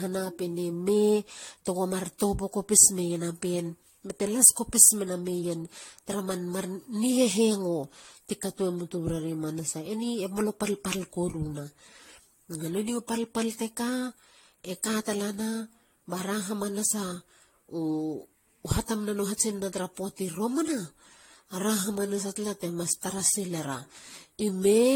totobu kopis meya pien bate las kopis nena pien tara man ni heheng. tiye tuburare manasa. Hatamana no hatsinana tara poati romana. ara hamanasa tala te mas tara silera i me